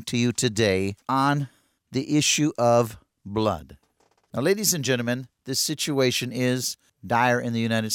to you today on the issue of blood. Now, ladies and gentlemen, this situation is dire in the United